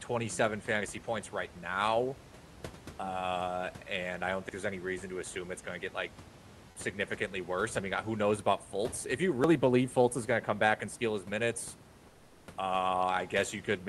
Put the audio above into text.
27 fantasy points right now, uh, and I don't think there's any reason to assume it's going to get like significantly worse. I mean, who knows about Fultz? If you really believe Fultz is going to come back and steal his minutes, uh, I guess you could